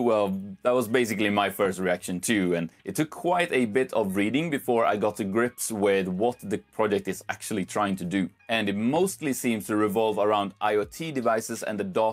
well, that was basically my first reaction too, and it took quite a bit of reading before I got to grips with what the project is actually trying to do. And it mostly seems to revolve around IoT devices and the